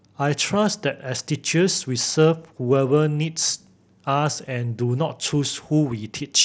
I trust that as teachers we serve whoever needs us and do not choose who we teach